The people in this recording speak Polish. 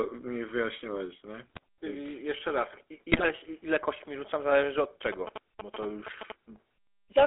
mi wyjaśniłeś, nie? Czyli jeszcze raz, ile, ile kości rzucam zależy od czego, bo to już...